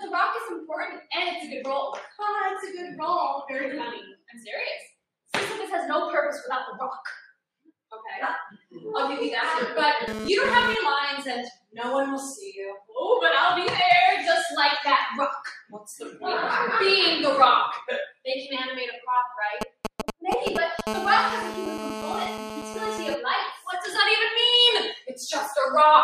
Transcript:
the rock is important and it's a good role. Ah, it's a good role. Very funny. I'm serious. Sisyphus has no purpose without the rock. Okay. I'll give you that. But you don't have any lines and no one will see you. Oh, but What's the rock? Being the rock. They can animate a prop, right? Maybe, but the rock has a human component and utility of life. What does that even mean? It's just a rock.